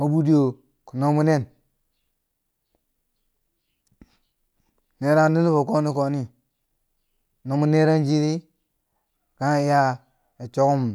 ma budiyo ki no munen, nereang de nubo koni koni no mo nerang chi kanghe yaa ya chokum